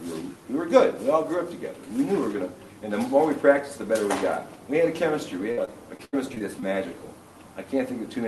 we were, we were good. We all grew up together. We knew we were going to. And the more we practiced, the better we got. We had a chemistry. We had a, a chemistry that's magical. I can't think of too